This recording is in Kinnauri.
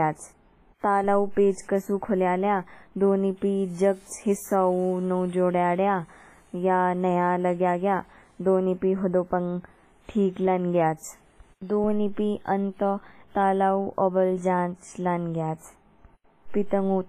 तालाउ पेचकसु खुल्याल्या दो नीपी जक्च हिसाउ नु जोढयाया या न्या लग्याग्या दो नीपी होदोपंग ठीक लानग्याच। दो नीपी अंतो तालाउ ओबोल जांच लानग्याच, पीतोंगु